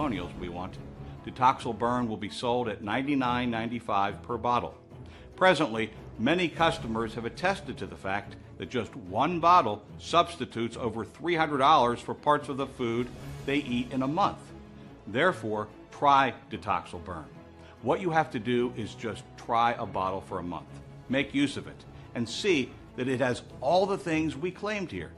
we wanted, Detoxil Burn will be sold at $99.95 per bottle. Presently, many customers have attested to the fact that just one bottle substitutes over $300 for parts of the food they eat in a month. Therefore, try Detoxil Burn. What you have to do is just try a bottle for a month. Make use of it and see that it has all the things we claimed here.